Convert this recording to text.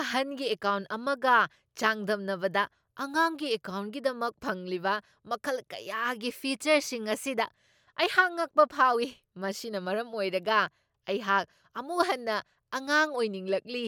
ꯑꯍꯟꯒꯤ ꯑꯦꯀꯥꯎꯟ ꯑꯃꯒ ꯆꯥꯡꯗꯝꯅꯕꯗ ꯑꯉꯥꯡꯒꯤ ꯑꯦꯀꯥꯎꯟꯒꯤꯗꯃꯛ ꯐꯪꯂꯤꯕ ꯃꯈꯜ ꯀꯌꯥꯒꯤ ꯐꯤꯆꯔꯁꯤꯡ ꯑꯁꯤꯗ ꯑꯩꯍꯥꯛ ꯉꯛꯄ ꯐꯥꯎꯢ ꯫ ꯃꯁꯤꯅ ꯃꯔꯝ ꯑꯣꯏꯔꯒ ꯑꯩꯍꯥꯛ ꯑꯃꯨꯛ ꯍꯟꯅ ꯑꯉꯥꯡ ꯑꯣꯏꯅꯤꯡꯂꯛꯂꯤ